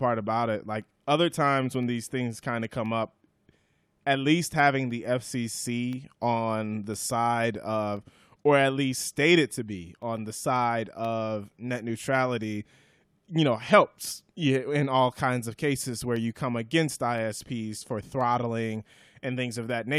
part about it. Like other times when these things kind of come up, at least having the FCC on the side of, or at least stated to be on the side of net neutrality, you know, helps in all kinds of cases where you come against ISPs for throttling and things of that